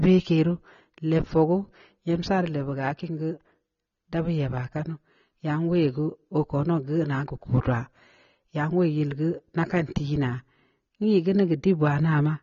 veke ruu, leb fogu, yepsaa rii leb ya geu aah kiin gu, bu yebaa kanu, woi geu, oo ko nduw geun geu kod waa, yan woi yil geu, nda kan tii naa, nyi geu ndeu keu dib waa na maa,